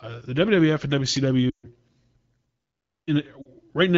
uh, the WWF and WCW, in, right